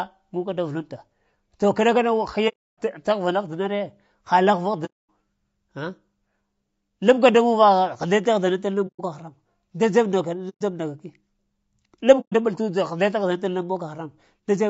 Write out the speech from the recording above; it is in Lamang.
guka da vulunta, to k’ ɗaka na hiye ta taghvalah dəna re ha la ghva ahdunu ahh labka da muvaha, ghəzle ta-ghəzla ɗa ta laŋ boko-haram, da dzeb nda ga da dzeb nda ga ki labka da pəl-t-udza ghəzle ta-ghəzla da ta laŋ boko-haram, da dze